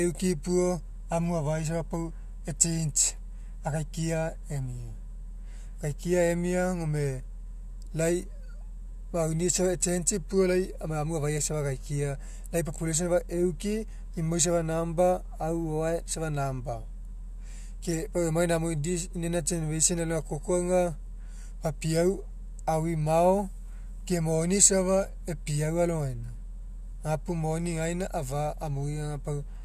euki puo amu afai safa pau e'changei akaikiai emia akaikiai emia gome lai mauni safa e'changei puo lai emai amu afai safa akaikiai lai population safa euki imoi safa number au o'oae safa number ke pau emai namo inaina generation alogai akoko aga papiau aui mao ke moni safa epiau alogaina gapuo moni gaina aga amui aga pau